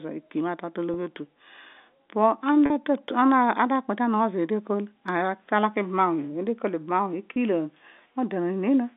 ezo ekima atol totu obho pa ana ta kpete anogbo zeedi akal talaka ibam awuny obho ibam awuny ikiilaan ode moniin neena,